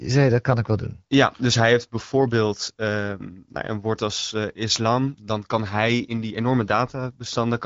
zei dat kan ik wel doen. Ja, dus hij heeft bijvoorbeeld ehm, nou, een woord als eh, islam. Dan kan hij in die enorme databestanden